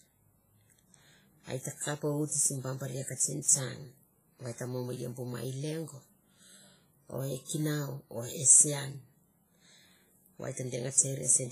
A e takap oit na babaria ka tsingtsang va eta mo me i b mai lengo, o e kinau o e se ian va e ta deng tseri an se